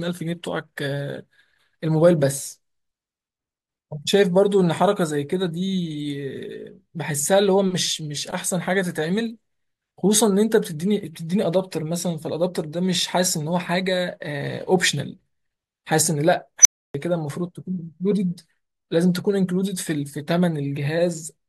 الف جنيه بتوعك آه، الموبايل بس شايف برضو ان حركه زي كده دي بحسها اللي هو مش مش احسن حاجه تتعمل خصوصا ان انت بتديني بتديني ادابتر مثلا فالادابتر ده مش حاسس ان هو حاجه اوبشنال حاسس ان لا كده المفروض تكون انكلودد لازم تكون انكلودد في ال- في ثمن الجهاز